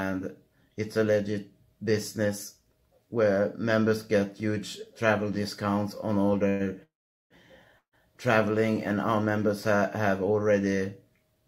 and it's a legit business where members get huge travel discounts on all their traveling and our members ha have already